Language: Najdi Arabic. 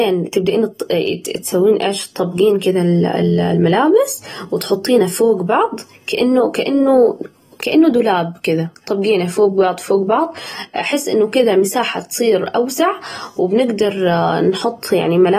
تبدأين ت تسوين إيش؟ تطبجين كده ال ال الملابس وتحطينها فوق بعض كأنه كأنه كأنه دولاب كده، طابقينها فوق بعض فوق بعض ، أحس إنه كده المساحة تصير أوسع وبنجدر نحط يعني ملابس